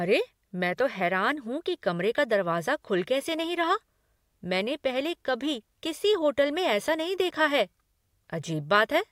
अरे, मैं तो हैरान हूँ कि कमरे का दरवाजा खुल कैसे नहीं रहा! मैंने पहले कभी किसी होटल में ऐसा नहीं देखा है। अजीब बात है!